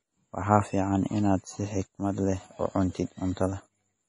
Waxaa fiican inaad si xikmad leh u cuntid cuntadaada.